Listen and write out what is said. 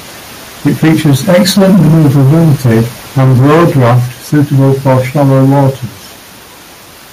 It features excellent maneuverability and low draft suitable for shallow waters.